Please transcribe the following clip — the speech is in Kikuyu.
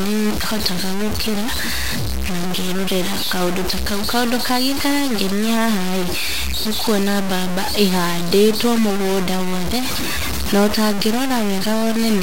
nĩ hotaga gũkĩra na ngerorera kaũndũ ta kau, kaũndũ kangĩ karangenia haha ĩĩ nĩ kwona mbaba ĩhandĩtwo mũgũnda wothe no ta ngĩrora wega wone